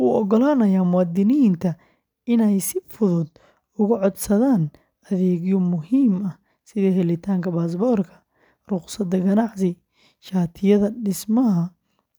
oggolaanayaa muwaadiniinta inay si fudud uga codsadaan adeegyo muhiim ah sida helitaanka baasaboorka, rukhsadaha ganacsiga, shatiyada dhismaha,